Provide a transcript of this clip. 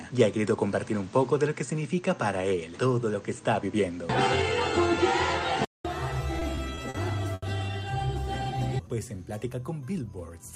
y ha querido compartir un poco de lo que significa para él todo lo que está viviendo. Happy pues en plática con Billboard se